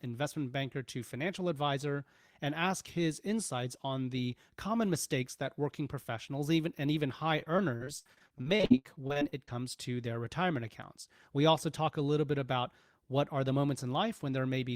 investment banker to financial advisor and ask his insights on the common mistakes that working professionals even and even high earners make when it comes to their retirement accounts. We also talk a little bit about what are the moments in life when there may be